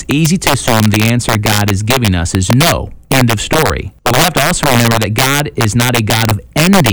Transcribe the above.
easy to assume the answer God is giving us is no. End of story. But we have to also remember that God is not a God of